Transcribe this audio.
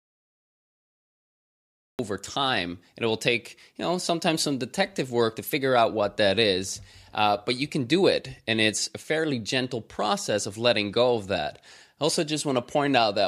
over time and it will take you know sometimes some detective work to figure out what that is uh, but you can do it and it's a fairly gentle process of letting go of that also just want to point out that